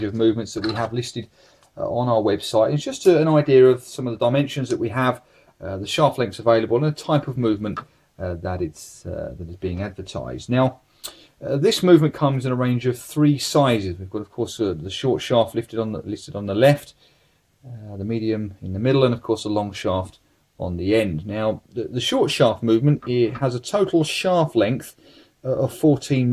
of movements that we have listed uh, on our website. It's just a, uh, an idea of some of the dimensions that we have, uh, the shaft lengths available and the type of movement uh, that, it's, uh, that is being advertised. Now, this movement comes in a range of three sizes. We've got, of course, the short shaft lifted on the, listed on the left, the medium in the middle, and of course, the long shaft on the end. Now, the, the short shaft movement it has a total shaft length uh, of 14